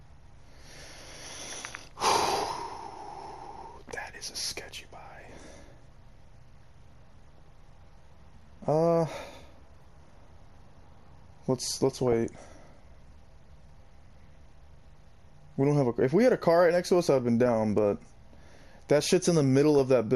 Let's let's wait. We don't have a. If we had a car right next to us, I'd been down. But that shit's in the middle of that